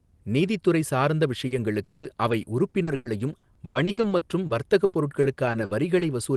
நீதித் துறை சார்ந்த விஷயங்களுக்கு அவை உறுப்பினர்களையும் வணிகம் மற்றும் வர்த்தகப் பொருட்களுக்கான வரிகளை